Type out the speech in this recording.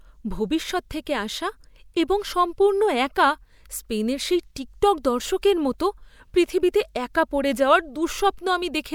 ভবিষ্যৎ থেকে আসা এবং সম্পূর্ণ একা স্পেনের সেই টিকটক দর্শকের মতো পৃথিবীতে একা পড়ে যাওয়ার দুঃস্বপ্ন আমি